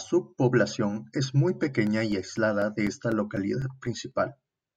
subpoblación es muy pequeña y aislada de esta localidad principal.